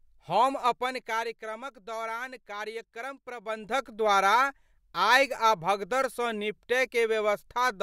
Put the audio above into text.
हम अपन कार्यक्रमक दौरान कार्यक्रम प्रबन्धक द्वारा आगि आ भगदड़सँ निपटय के व्यवस्था